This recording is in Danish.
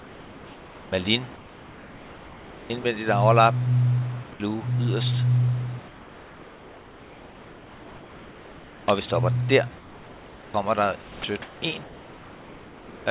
Malin. Indvendigt overlap. Blue yderst. Og vi stopper der. Kommer der 17-1.